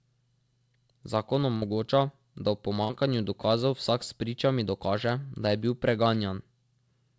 Zakon omogoča, da ob pomanjkanju dokazov vsak s pričami dokaže, da je bil preganjan.